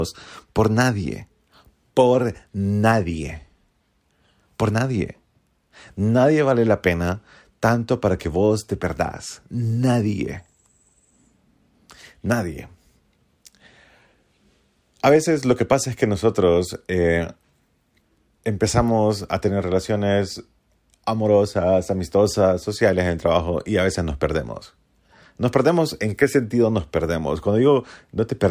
por nadie. Por nadie. Por nadie. Nadie vale la pena tanto para que vos te perdás. Nadie. Nadie. A veces lo que pasa es que nosotros eh, empezamos a tener relaciones amorosas, amistosas, sociales en el trabajo y a veces nos perdemos. ¿Nos perdemos? ¿En qué sentido nos perdemos? Cuando digo no te